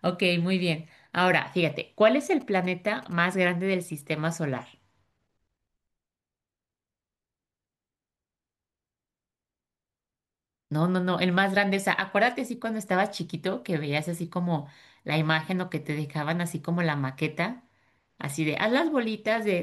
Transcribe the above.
ok, muy bien. Ahora, fíjate, ¿cuál es el planeta más grande del sistema solar? No, no, no, el más grande. O sea, acuérdate así cuando estabas chiquito que veías así como la imagen o que te dejaban así como la maqueta, así de, haz las bolitas de,